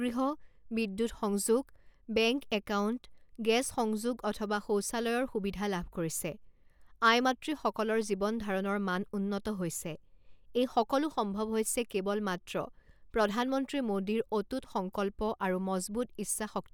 বিদ্যুৎ সংযোগ, bank account, gas সংযোগ অথবা শৌচালয়ৰ সুবিধা লাভ কৰিছে, আই মাতৃসকলৰ জীৱনধাৰণৰ মান উন্নত হৈছে, এই সকলো সম্ভৱ হৈছে কেৱল মাত্ৰ প্ৰধানমন্ত্ৰী মোদীৰ অটুট সংকল্প আৰু মজবুত ইচ্ছাশক্তিৰ